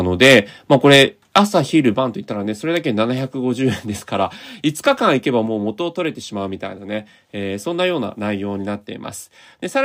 ので、まあこれ、朝、昼、晩といったらね、それだけ750円ですから、5日間行けばもう元を取れてしまうみたいなね、えー、そんなような内容になっています。で、さら